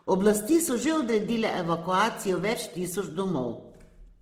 Oblasti so že odredile evakuacijo več tisoč domov.